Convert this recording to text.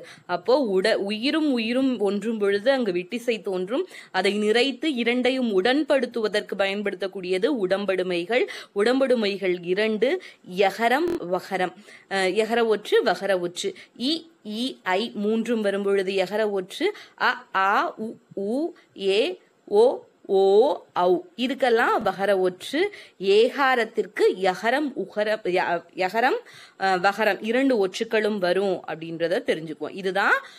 அப்போது உட உயிரும் உயிரும் ஒன்றும் பொழுது அங்கு விட்டிசை தோன்றும் அதை நிறைத்து இரண்டையும் உடன்படுத்துவதற்கு பயன்படுத்தக்கூடியது உடம்படுமைகள் உடம்படுமைகள் இரண்டு யகரம் வகரம் எகர ஒற்று வகர ஒற்று இ இ ஐ மூன்றும் வரும்பொழுது எகர ஒற்று அ ஆ உ ஏ ஓ ஓ ஔ இதுக்கெல்லாம் வகர ஒற்று ஏகாரத்திற்கு யகரம் உகர யகரம் வகரம் இரண்டு ஒற்றுக்களும் வரும் அப்படின்றத தெரிஞ்சுக்குவோம் இதுதான்